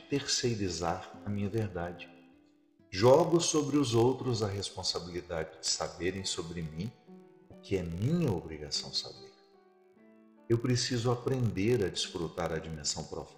terceirizar a minha verdade. Jogo sobre os outros a responsabilidade de saberem sobre mim o que é minha obrigação saber. Eu preciso aprender a desfrutar a dimensão profética